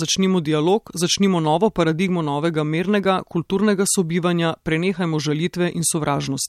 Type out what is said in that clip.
začnimo dialog, začnimo novo paradigmo novega mirnega, kulturnega sobivanja, prenehajmo žalitve in sovražnosti.